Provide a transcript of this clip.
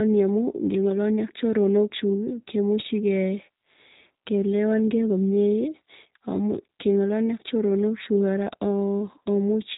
amuu ngeng'alalii ak choronok chuuki kemuchi kee, keelewan kei komie. Amuu keng'alali ak choronokchuk kora aah amuchi